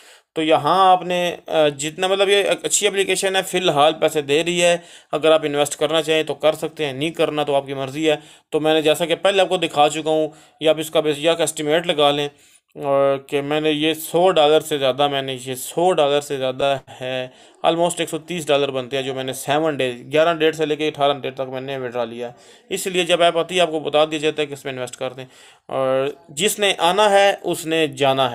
तो यहाँ आपने जितना मतलब ये अच्छी एप्लीकेशन है फ़िलहाल पैसे दे रही है अगर आप इन्वेस्ट करना चाहें तो कर सकते हैं नहीं करना तो आपकी मर्ज़ी है तो मैंने जैसा कि पहले आपको दिखा चुका हूँ या आप इसका बेसिया एस्टिमेट लगा लें और कि मैंने ये सौ डॉलर से ज़्यादा मैंने ये सौ डॉलर से ज़्यादा है आलमोस्ट एक सौ तीस डॉलर बनते हैं जो मैंने सेवन डेज ग्यारह डेट से लेकर अठारह डेट तक मैंने विड्रा लिया है इसलिए जब ऐप आती है आपको बता दिया जाता है कि इसमें इन्वेस्ट कर दें और जिसने आना है उसने जाना